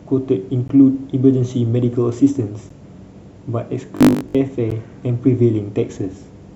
quoted include emergency medical assistance but exclude airfare and prevailing taxes